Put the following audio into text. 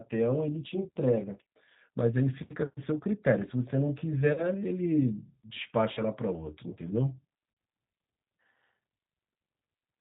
ele te entrega. Mas aí fica a seu critério. Se você não quiser, ele despacha lá para outro, entendeu?